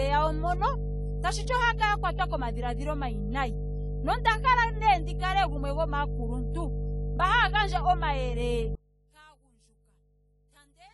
yawo moka. tashiti ohaya kala ya kwatwa komadhiladhilo omawiinayi. Nonda hala nee ndi kale gumwe gomaakuluntu mba haya gandja omayele kaagundjuka. Tandi